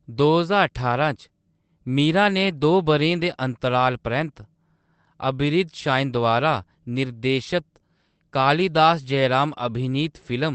दो ज्हार ठारां च, मीरा ने दो बʼरें दे अंतराल परैंत्त अबरिद शाइन द्वारा निर्देशित कालिदास जयराम अभिनीत फिल्म